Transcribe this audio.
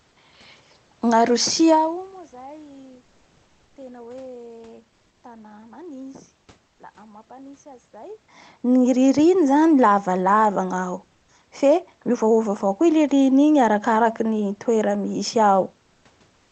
Ny a Rousia ao io moa zay tena hoe tana manintsy. La amin'ny mampanitsy azy zay da ny ririny nzany lavalava ny ao fe miovaova avao koa i ririny igny arakaraky ny toera misy ao.